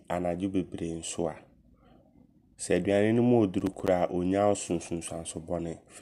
anadwo bebree nso a, sɛ aduane no mu ɔɔduru koraa a ɔnnya wo so nsunsuansoɔ bɔne. Firi